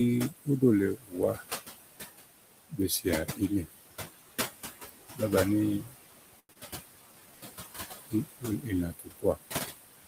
òɖò lée ù wà. Besià inɛ. Babáni ìlɛ̃tù kɔà